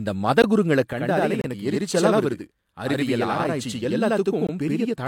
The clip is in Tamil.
இந்த மதகுருங்கள கண்டாலே எனக்கு எரிச்சலா வருது, அறிவியல், ஆராய்ச்சி எல்லாத்துக்கும் பெரிய